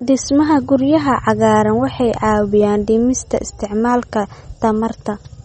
Dhismaha guryaha cagaaran waxay caawiyaan dhimista isticmaalka tamarta.